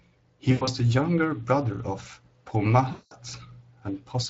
He was the younger brother of Phommathat, and